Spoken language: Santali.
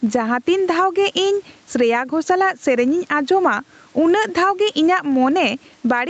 ᱡᱟᱦᱟᱸᱛᱤᱱ ᱫᱷᱟᱣ ᱜᱮ ᱤᱧ ᱥᱨᱮᱭᱟ ᱜᱷᱳᱥᱟᱞᱟᱜ ᱥᱮᱹᱨᱮᱹᱧ ᱤᱧ ᱟᱧᱡᱚᱢᱟ ᱩᱱᱟᱹᱜ ᱫᱷᱟᱣ ᱜᱮ ᱤᱧᱟᱹᱜ ᱢᱚᱱᱮ